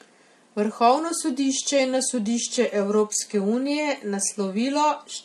Vrhovno sodišče je na sodišče Evropske unije naslovilo